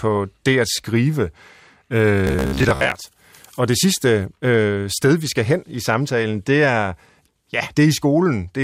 på det at skrive øh, litterært. Og det sidste øh, sted, vi skal hen i samtalen, det er, ja, det er i skolen. Det